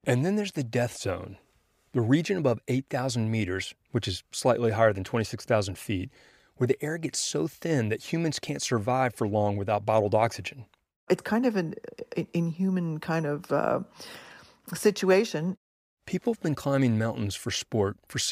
And then there's the death zone. The region above 8,000 meters, which is slightly higher than 26,000 feet, where the air gets so thin that humans can't survive for long without bottled oxygen. It's kind of an inhuman kind of uh, situation. People have been climbing mountains for sport for